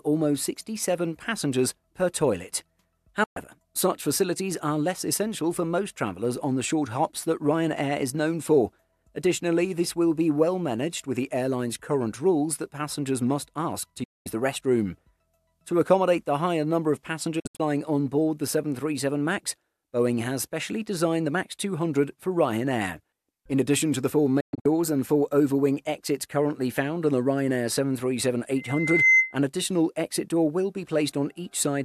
almost 67 passengers per toilet. However, such facilities are less essential for most travellers on the short hops that Ryanair is known for. Additionally, this will be well managed with the airline's current rules that passengers must ask to the restroom. To accommodate the higher number of passengers flying on board the 737 MAX, Boeing has specially designed the MAX 200 for Ryanair. In addition to the four main doors and four overwing exits currently found on the Ryanair 737-800, an additional exit door will be placed on each side